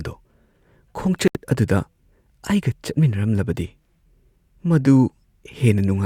ꯈꯣꯡꯆꯠ ꯑꯗꯨꯗ ꯑꯩꯒ ꯆꯠꯃꯤꯟꯅꯔꯝꯂꯕꯗꯤ꯫ ꯃꯗꯨ ꯍꯦꯟꯅ ꯅꯨꯉꯥꯏꯕ